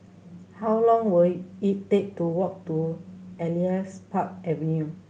how long will it take to walk to Elias Park Avenue